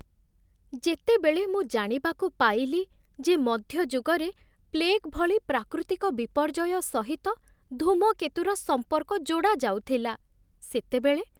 ଯେତେବେଳେ ମୁଁ ଜାଣିବାକୁ ପାଇଲି ଯେ ମଧ୍ୟଯୁଗରେ ପ୍ଲେଗ୍ ଭଳି ପ୍ରାକୃତିକ ବିପର୍ଯ୍ୟୟ ସହିତ ଧୂମକେତୁର ସମ୍ପର୍କ ଯୋଡ଼ାଯାଉଥିଲା, ସେତେବେଳେ